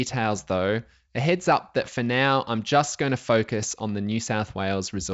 details, though, a heads up that for now, I'm just going to focus on the New South Wales